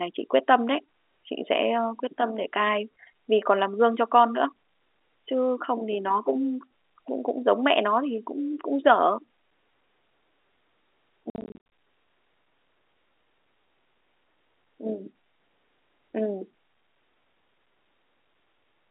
này chị quyết tâm đấy chị sẽ ờ, quyết tâm để cai vì còn làm gương cho con nữa chứ không thì nó cũng cũng cũng giống mẹ nó thì cũng cũng dở ừ ừ ừ